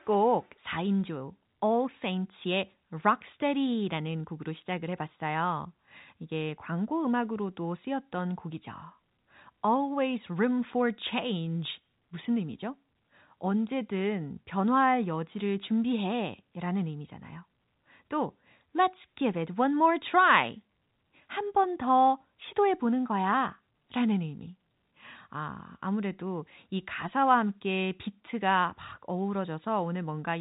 곡 4인조 All Saints의 Rocksteady라는 곡으로 시작을 해봤어요. 이게 광고 음악으로도 쓰였던 곡이죠. Always room for change. 무슨 의미죠? 언제든 변화할 여지를 준비해 라는 의미잖아요. 또 Let's give it one more try. 한 번 더 시도해 보는 거야. 라는 의미. 아, 아무래도 이 가사와 함께 비트가 막 어우러져서 오늘 뭔가